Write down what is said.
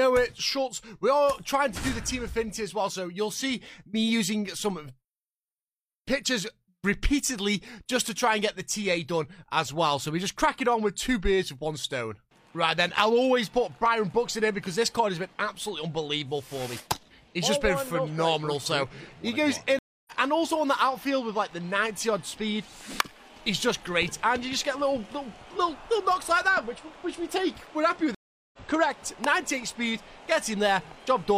Noah Schultz. We are trying to do the team affinity as well. So you'll see me using some pictures repeatedly just to try and get the TA done as well. So we just crack it on with two beers with one stone. Right then, I'll always put Byron Buxton in because this card has been absolutely unbelievable for me. He's just been phenomenal. So he goes in and also on the outfield with like the 90 odd speed. He's just great. And you just get little little little, little knocks like that, which which we take. We're happy with Correct. 98 speed, get him there, job done